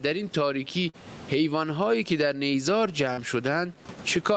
در این تاریکی حیوانهایی که در نیزار جمع شدند چه کار